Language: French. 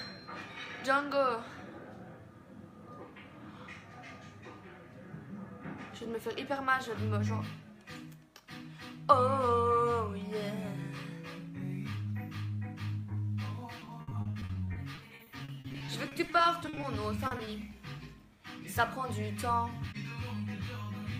Django Je vais me faire hyper mal, je vais me Oh je veux que tu portes mon autre famille. Ça prend du temps.